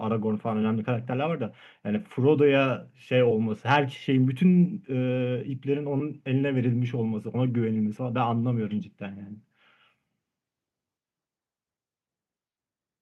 Aragorn falan önemli karakterler var da yani Frodo'ya şey olması, her şeyin, bütün e, iplerin onun eline verilmiş olması, ona güvenilmesi falan ben anlamıyorum cidden yani.